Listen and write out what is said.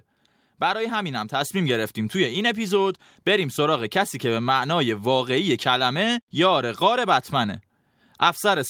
برای همینم تصمیم گرفتیم توی این اپیزود بریم سراغ کسی که به معنای واقعی کلمه یار غار بتمنه افسر